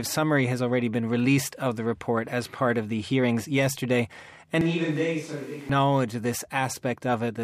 summary has already been released of the report as part of the hearings yesterday. And even they sort of acknowledge this aspect of it